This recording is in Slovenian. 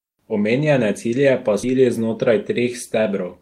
Omenjene cilje pa umestili znotraj treh stebrov.